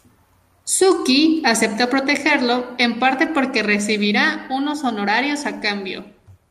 Sookie acepta protegerlo, en parte porque recibirá unos honorarios a cambio.